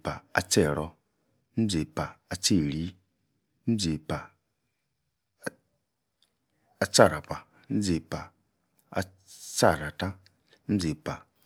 Nzi-eipa-ah-tche-error, mzi-eipah-ah tchei-eri, mzi-eipah-ah-tcharapa, mzi-eipa-ah-tcharatah, mzi-eipa-ah